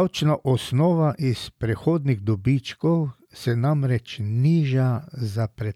Davčna osnova iz prihodnjih dobičkov se namreč niža za